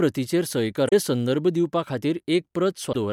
प्रतीचेर सय करात, संदर्भ दिवपा खातीर एक प्रत दवरात.